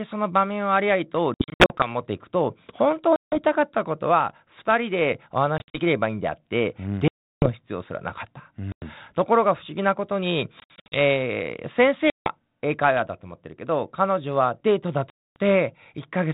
その場面をありありと臨場感を持っていくと本当たかったことは2人でお話しできればいいんであって、うん、デ必要すらなかった、うん、ところが不思議なことに、えー、先生は英会話だと思ってるけど彼女はデートだとて1ヶ月